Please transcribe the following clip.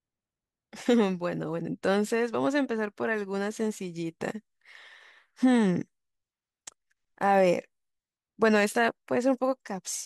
Bueno, bueno, entonces vamos a empezar por alguna sencillita. Hmm, a ver, bueno, esta puede ser un poco